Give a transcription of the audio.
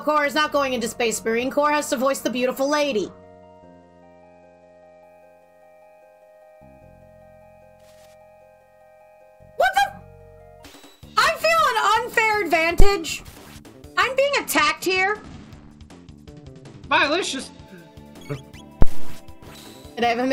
Core is not going into Space Marine. Core has to voice the beautiful lady. advantage? I'm being attacked here. Violicious. And I have a